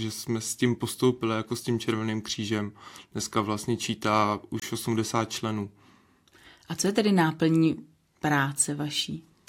že jsme s tím postoupili jako s tím Červeným křížem. Dneska vlastně čítá už 80 členů. A co je tedy náplní práce vaší?